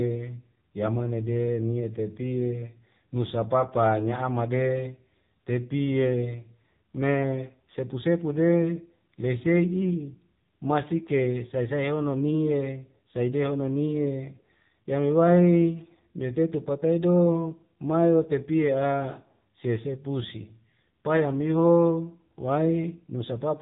yamane de nie tepie nusa papa nya'ama de tepie me sepu sepu de lesei'i masike sai sai hono nie saideho nionie yame wai matetu patai do mai o tepiea sesepusi pai amiho wai nusapapa